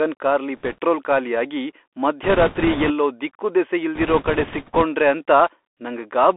ಕಾರ್ಲಿ petrol ಖಾಲಿ ಆಗಿ ಮಧ್ಯರಾತ್ರಿ ಎಲ್ಲೋ ದಿಕ್ಕುದೆಸೆ ಇಲ್ದಿರೋ ಕಡೆ ಸಿಕ್ಕೊಂಡ್ರೆ ಅಂತ ನಂಗ್ ಗಾಬ್ರಿ